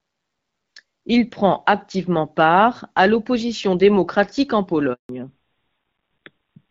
Il prend activement part à l'opposition démocratique en Pologne.